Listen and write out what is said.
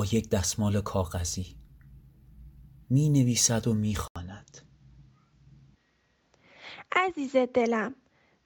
یک دستمال کاغذی می نویسد و می خاند. عزیز دلم